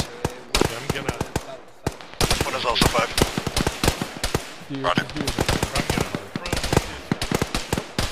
I'm gonna. One is also five. Roger.